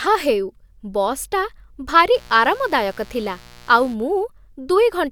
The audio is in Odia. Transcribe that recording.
ହେଉ, ବସ୍‌ଟା ଭାରି ଆରାମଦାୟକ ଥିଲା ଆଉ ମୁଁ ଦୁଇ ଘଣ୍ଟା